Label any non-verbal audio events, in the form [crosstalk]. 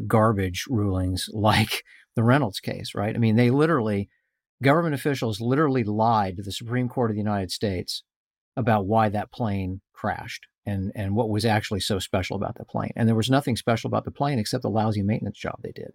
garbage rulings [laughs] like the Reynolds case, right? I mean, they literally, government officials literally lied to the Supreme Court of the United States about why that plane crashed and, and what was actually so special about the plane. And there was nothing special about the plane except the lousy maintenance job they did.